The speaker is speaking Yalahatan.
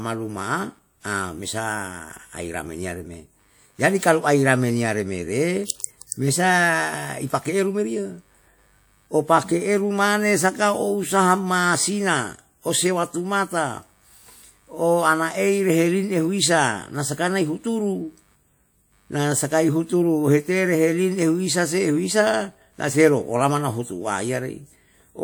amaluma, mesa aimareniya ru me. Jadi kalu airameniya remere, mesa ipake eru meri yo, opakeru mane saka ou saha masina, osewa tumata, oana ei reherin ehuisa, nasakana ihuturu, nai sakai huturu uheke reherin euisa se, euisa nasero oholama na hutuwa iyare.